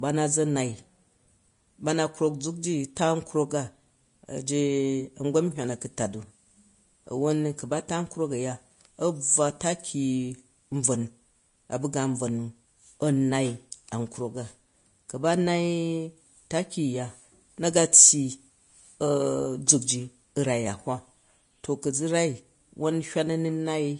ba na za nai ba na krok ʒufji ta nkrok uje nʒam, nhyvan akutat n, aron ku ba te nkrok bya, a bvw taki nbvon a buga nbron nu a nnai an krok a, ku ba nai taki uya na ga tyyi zuk ji u rau ahwa, to ku zurai won hywan anunai